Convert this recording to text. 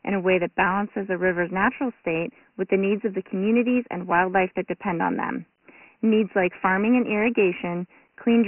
in a way that balances a river's natural state with the needs of the communities and wildlife that depend on them. Needs like farming and irrigation, clean